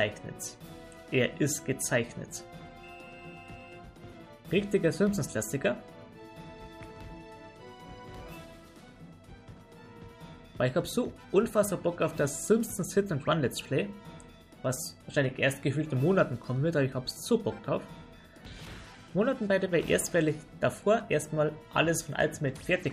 Ausgezeichnet. Er ist gezeichnet. Richtiger Simpsons-Klassiker. Weil ich habe so unfassbar Bock auf das Simpsons Hit and Run Let's Play, was wahrscheinlich erst gefühlt in Monaten kommen wird, aber ich habe so Bock drauf. Monaten bei dabei erst, weil ich davor erstmal alles von Ultimate fertig